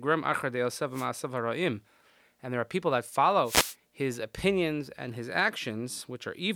Achra De and there are people that follow his opinions and his actions, which are